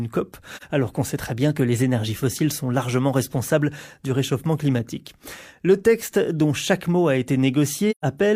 COP, alors qu'on sait très bien que les énergies fossiles sont largement responsables du réchauffement climatique. Le texte dont chaque mot a été négocié appelle,